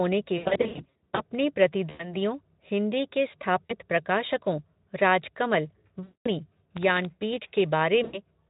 होने के बदले, अपने प्रतिद्वंदियों, हिंदी के स्थापित प्रकाशकों, राजकमल, वाणी, यानपीठ के बारे